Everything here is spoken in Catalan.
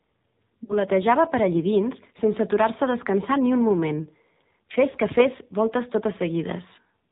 Voletejava per allí dins sense aturar-se a descansar ni un moment, fes que fes voltes totes seguides.